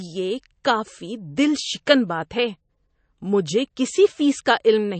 یہ کافی دل شکن بات ہے۔ مجھے کسی فیس کا علم